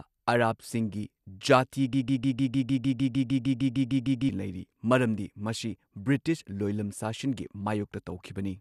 ꯑꯔꯕꯁꯤꯡꯒꯤ ꯖꯥꯇꯤꯒꯤ ꯂꯩꯔꯤ ꯃꯔꯝꯗꯤ ꯃꯁꯤ ꯕ꯭ꯔꯤꯇꯤꯁ ꯂꯣꯢꯂꯝ ꯁꯥꯁꯟꯒꯤ ꯃꯥꯌꯣꯛꯇ ꯇꯧꯈꯤꯕꯅꯤ꯫